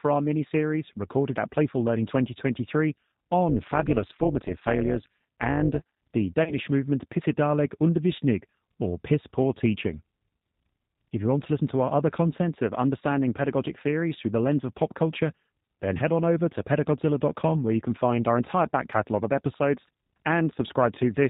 for our mini series recorded at Playful Learning 2023 on fabulous formative failures and the Danish movement Pissedårlig Undervisning, or Piss Poor Teaching. If you want to listen to our other content of understanding pedagogic theories through the lens of pop culture, then head on over to pedagodzilla.com where you can find our entire back catalogue of episodes and subscribe to this